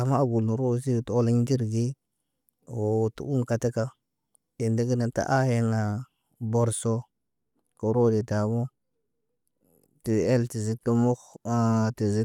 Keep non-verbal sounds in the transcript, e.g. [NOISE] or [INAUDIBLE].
tama ogul nə rosi tə oliɲ ŋgirgi. Woo tə uŋg kataka en ndegenan, tə aayena. Borso, oro de tabo dee el tə zət kə mukh, [HESITATION] tə zid